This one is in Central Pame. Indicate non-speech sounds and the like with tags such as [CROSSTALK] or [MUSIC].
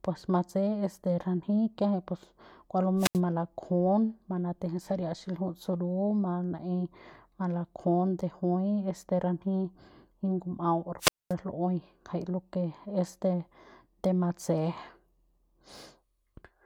pus matse'e es de ranji kiajay kua lumey malakjun manateje saria xiljiut suru mana'ey manakjun de juy de ranji ngum'au lu'ue ngajay lo que es de de matse. [NOISE]